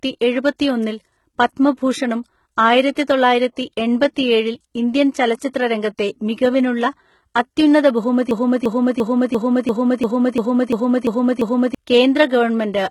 ആയിരത്തിതൊള്ളയിരത്തിഎഴുപത്തിഒന്നിൽ പത്മഭൂഷണും ആയിരത്തിതൊള്ളയിരത്തിഎൺപത്തിഏഴിൽ ഇന്ത്യൻ ചലച്ചിത്രരംഗത്തെ മികവിനുള്ള അത്യുന്നത ബഹുമതിയായ കേന്ദ്ര ഗവൺമെന്റ്